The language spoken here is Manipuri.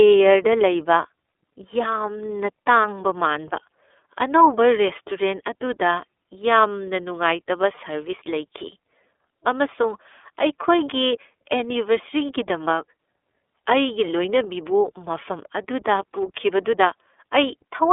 ꯑꯗꯦꯌꯔꯗ ꯂꯩꯕ ꯌꯥꯝꯅ ꯇꯥꯡꯕ ꯃꯥꯟꯕ ꯑꯅꯧꯕ ꯔꯦꯁꯇꯣꯔꯦꯟꯠ ꯑꯗꯨꯗ ꯌꯥꯝꯅ ꯅꯨꯡꯉꯥꯏꯇꯕ ꯁꯔꯕꯤꯁ ꯂꯩꯈꯤ ꯑꯃꯁꯨꯡ ꯑꯩꯈꯣꯏꯒꯤ ꯑꯦꯅꯤꯕꯔꯁꯦꯔꯤꯒꯤꯗꯃꯛ ꯑꯩꯒꯤ ꯂꯣꯏꯅꯕꯤꯕꯨ ꯃꯐꯝ ꯑꯗꯨꯗ ꯄꯨꯈꯤꯕꯗꯨꯗ ꯑꯩ ꯊꯋꯥꯏ